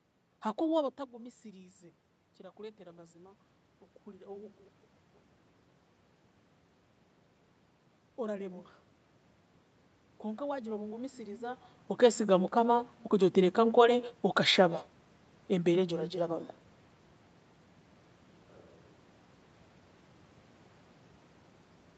hakuba waaba otagumisiriize, kirakureetera mazima okuhurira oraremwa konka waagira obugumisiriza, okeesiga Mukama, okagira oti reka nkore, okashaba, embeera egyo oragirabamu.